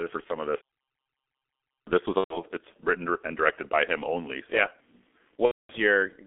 for some of this but this was all it's written and directed by him only. So yeah. What your give